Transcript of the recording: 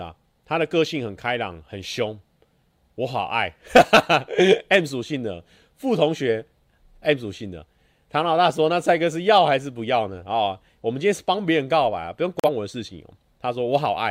啦。他的个性很开朗，很凶，我好爱。M 属性的傅同学，M 属性的唐老大说：那蔡哥是要还是不要呢？哦，我们今天是帮别人告白啊，不用管我的事情哦。他说我好爱，